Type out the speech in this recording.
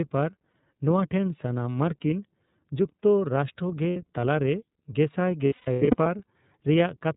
ᱵᱮᱯᱟᱨᱼᱱᱚᱣᱟ ᱴᱷᱮᱱ ᱥᱟᱱᱟᱢ ᱢᱟᱨᱠᱤᱱ ᱡᱩᱠᱛᱚ ᱨᱟᱥᱴᱨᱚ ᱜᱮ ᱛᱟᱞᱟ ᱨᱮ ᱜᱮᱥᱟᱭ ᱜᱮᱥᱟᱭ ᱵᱮᱯᱟᱨ ᱨᱮᱭᱟᱜ ᱠᱟᱛᱷᱟ